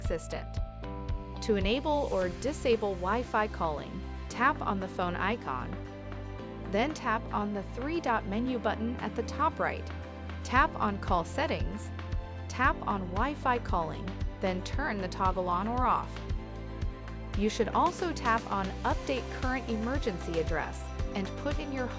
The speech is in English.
non-existent. To enable or disable Wi-Fi calling, tap on the phone icon, then tap on the three-dot menu button at the top right. Tap on Call Settings, tap on Wi-Fi Calling, then turn the toggle on or off. You should also tap on Update Current Emergency Address and put in your